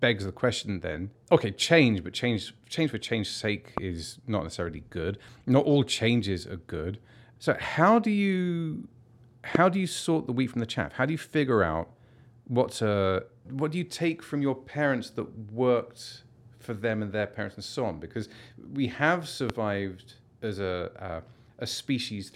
begs the question then: okay, change, but change change for change's sake is not necessarily good. Not all changes are good. So how do you how do you sort the wheat from the chaff? How do you figure out what's a what do you take from your parents that worked for them and their parents and so on? Because we have survived as a uh, a species